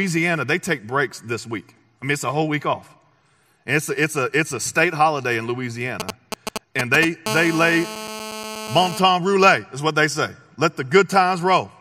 Louisiana, they take breaks this week. I mean, it's a whole week off. And it's a, it's a, it's a state holiday in Louisiana. And they, they lay bon temps roulette, is what they say. Let the good times roll,